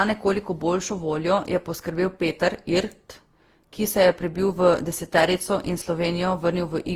nekoliko boljšo voljo je poskrbel Peter Irt, ki se je prebil v deseterico in Slovenijo vrnil v